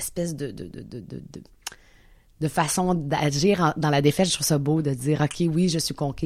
espèce de, de, façon d'agir dans la défaite, je trouve ça beau de dire, OK, oui, je suis conquise,